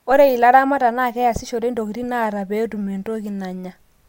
ore ilaramata naa keyasishore intokitin naata pee etum entoi nanya